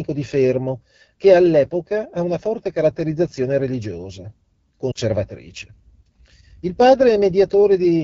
di Fermo, che all'epoca ha una forte caratterizzazione religiosa, conservatrice. Il padre è mediatore di